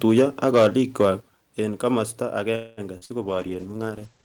kotuyo ak alik kwaak. eng kimosta akenge sikoborye mungaret.